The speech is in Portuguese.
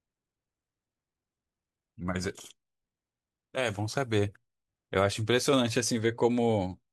Mas é, é bom saber. Eu acho impressionante, assim, ver como.